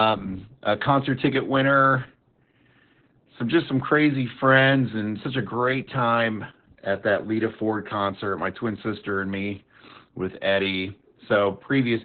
um, a concert ticket winner, some just some crazy friends and such a great time at that Lita Ford concert, my twin sister and me with Eddie. So previous